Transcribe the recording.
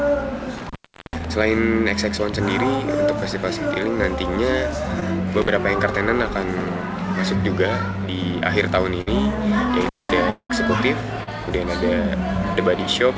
Selain XX1 sendiri, untuk Festival Citylink nantinya beberapa yang kartenan akan masuk juga di akhir tahun ini, Executive, kemudian ada The Body Shop,